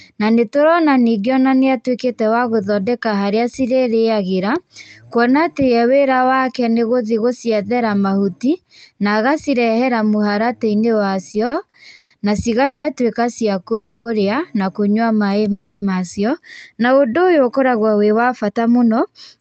Na nĩtũrona ningĩ ona nĩatuĩkĩte wa gũthondeka harĩa cirĩrĩgĩra. Kuona atĩ we wĩra wake nĩgũthii guciethera mahuti, na agacirehera mũharatĩ-inĩ wacio, na cigatuĩka cia kũrĩa na kũnyua maĩ macio. Na ũndũ ũyũ ũkoragwo wĩ wa bata mũno